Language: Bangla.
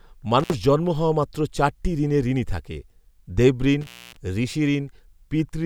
মানুষ জন্ম হওয়ামাত্র চারটি ঋণে ঋণী থাকে, দেবঋণ, ঋষিঋণ, পিতৃঋণ